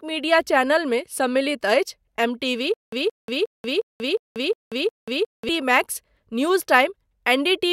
Media चैनलमे सम्मिमिलत अछि MTV, max, news time, NDTV.